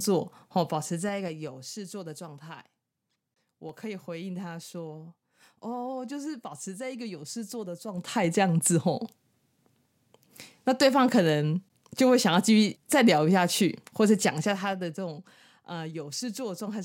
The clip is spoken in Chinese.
作，哦，保持在一个有事做的状态。我可以回应他说。哦，就是保持在一个有事做的状态这样子吼，那对方可能就会想要继续再聊下去，或者讲一下他的这种呃有事做的状态